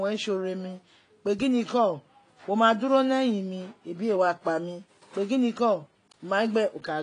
re tse ore tse ore mi mo gin niko wo ma duro ru ejin mi ebi eo wikpa mi teni nikomo gin gbe